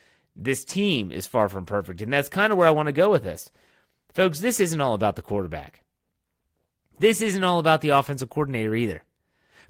This team is far from perfect. And that's kind of where I want to go with this. Folks, this isn't all about the quarterback. This isn't all about the offensive coordinator either.